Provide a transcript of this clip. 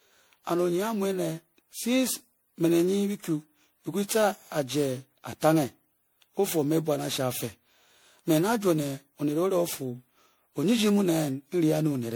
since me ne nyi byi-Kyu kyi-ka kyi-ca aje atange oo-fwon me bwan bafee me nda-jwo ne onet o-raa o-Fu onyi eji mu n-ri a ne onet